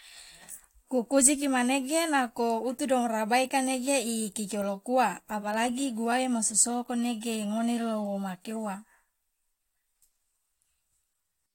kukujiki manege nako utu dongraba ika nege ikikiolokuwa apalagi guawe ma sosowoko nege ngone lo wo make uwa.